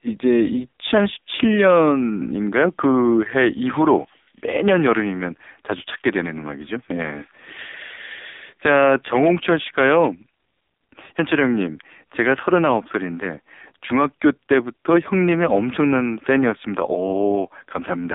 이제 2017년인가요? 그 해 이후로 매년 여름이면 자주 찾게 되는 음악이죠. 예. 자, 정홍철 씨가요. 현철 형님, 제가 39살인데 중학교 때부터 형님의 엄청난 팬이었습니다. 오, 감사합니다.